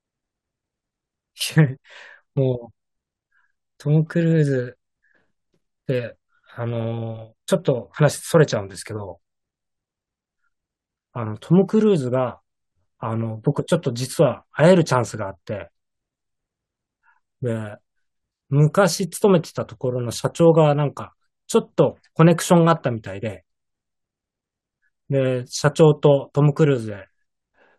もうトム・クルーズって、あのーちょっと話それちゃうんですけど、あの、トム・クルーズが、あの、僕ちょっと実は会えるチャンスがあって、で、昔勤めてたところの社長がなんか、ちょっとコネクションがあったみたいで、で、社長とトム・クルーズで、